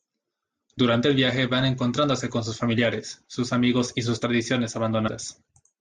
Durante el viaje van encontrándose con sus familiares, sus amigos y sus tradiciones abandonadas.